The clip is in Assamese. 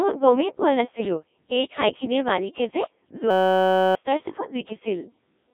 মই গমেই পোৱা নাছিলো এই ঠাইখিনিৰ মালিকে যে যোৱা মাষ্টাৰছেফত জিকিছিল!